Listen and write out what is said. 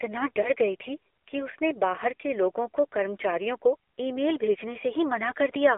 इतना डर गई थी कि उसने बाहर के लोगों को कर्मचारियों को ईमेल भेजने से ही मना कर दिया।